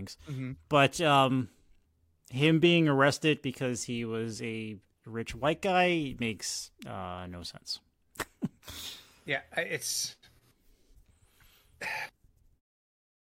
things, mm-hmm. but um, him being arrested because he was a rich white guy makes uh, no sense. yeah, it's everybody who